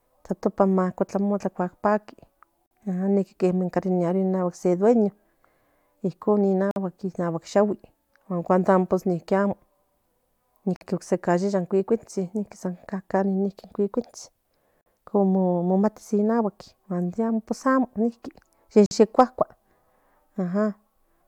ta topan motlamotla cua patli ninqui nia iki no dueño incon naguack nahuack yagui cuando amo ninqui amo ninqui yagui in cuicuintsin cuando amo niqui amo nunca sequi yagui in cuicuintsin in con mo mati si nahuack pues ni amo pues amo ninqui te yecuacua ajam